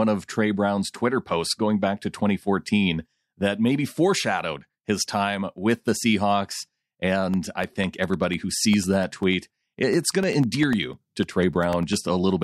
of Tre Brown's Twitter posts going back to 2014 that maybe foreshadowed his time with the Seahawks. And I think everybody who sees that tweet, it's going to endear you to Tre Brown just a little